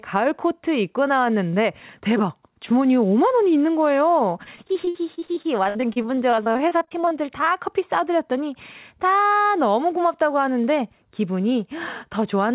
가을 코트 입고 나왔는데, 대박. 주머니에 5만 원이 있는 거예요. 히히히히히히 완전 기분 좋아서 회사 팀원들 다 커피 싸드렸더니 다 너무 고맙다고 하는데 기분이 더